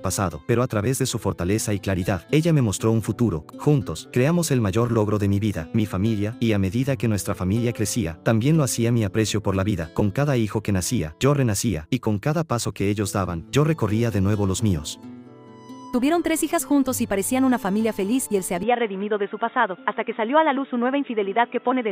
pasado, pero a través de su fortaleza y claridad, ella me mostró un futuro. Juntos, creamos el mayor logro de mi vida, mi familia, y a medida que nuestra familia crecía, también lo hacía mi aprecio por la vida. Con cada hijo que nacía, yo renacía, y con cada paso que ellos daban, yo recorría de nuevo los míos. Tuvieron tres hijas juntos y parecían una familia feliz y él se había redimido de su pasado, hasta que salió a la luz su nueva infidelidad que pone de